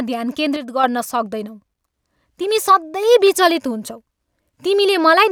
ध्यान केन्द्रित गर्न सक्दैनौ? तिमी सधैँ विचलित हुन्छौ। तिमीले मलाई